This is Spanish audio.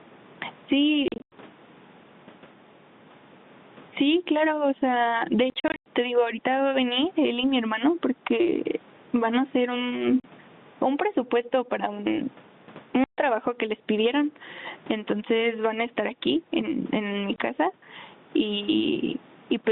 Sí, sí, claro. O sea, de hecho, ahori- te digo, ahorita va a venir él y mi hermano porque van a hacer un, un presupuesto para un, un trabajo que les pidieron. Entonces van a estar aquí en, en mi casa y, y pues